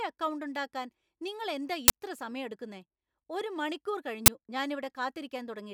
Account ഉണ്ടാക്കാൻ നിങ്ങൾ എന്താ ഇത്ര സമയം എടുക്കുന്നെ? ഒരു മണിക്കൂർ കഴിഞ്ഞു ഞാനിവിടെ കാത്തിരിക്കാൻ തുടങ്ങീട്ട്